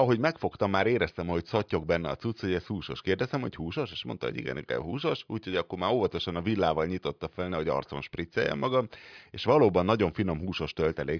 ahogy megfogtam, már éreztem, hogy szatyog benne a cucc, hogy ez húsos. Kérdeztem, hogy húsos, és mondta, hogy igen, igen, húsos, úgyhogy akkor már óvatosan a villával nyitotta fel, hogy arcon spricceljem magam, és valóban nagyon finom húsos töltelék